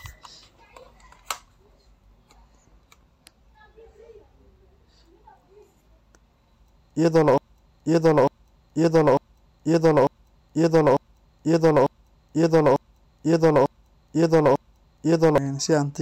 saameyn, si aan